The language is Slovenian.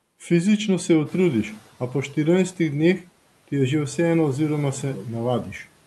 Fizično se utrudiš, a po štirinajstih dneh ti je že vseeno oziroma se navadiš.